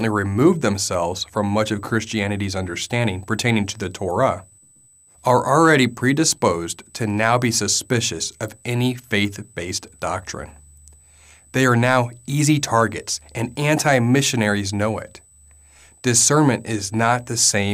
removed themselves from much of Christianity's understanding pertaining to the Torah, are already predisposed to now be suspicious of any faith based doctrine. They are now easy targets, and anti missionaries know it. Discernment is not the same